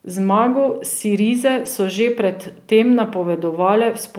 Zmago Sirize so že pred tem napovedale